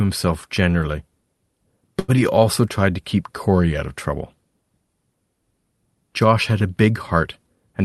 himself generally, but he also tried to keep Corey out of trouble. Josh had a big heart and